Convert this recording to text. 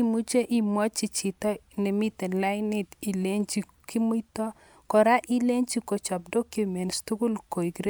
imuche imwochi chito nemiten lainit ilenchi kimuito, kora ilenchi kochob documents tukul koik